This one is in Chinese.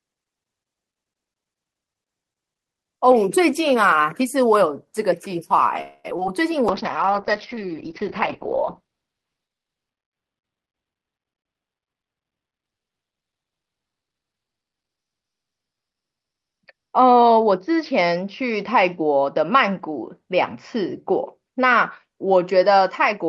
哦，我最近啊，其实我有这个计划哎，我最近我想要再去一次泰国，呃，我之前去泰国的曼谷两次过，那我觉得泰